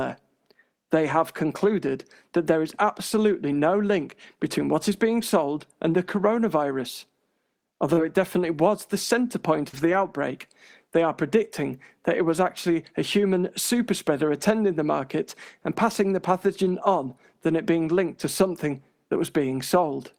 there. They have concluded that there is absolutely no link between what is being sold and the coronavirus. Although it definitely was the centre point of the outbreak, they are predicting that it was actually a human superspreader attending the market and passing the pathogen on than it being linked to something that was being sold.